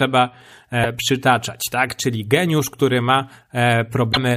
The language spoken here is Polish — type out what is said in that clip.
trzeba e, przytaczać, tak? Czyli geniusz, który ma e, problemy